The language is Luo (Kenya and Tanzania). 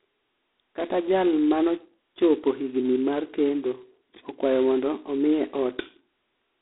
kata jal manochopo higni mar kendo okwayo mondo omiye ot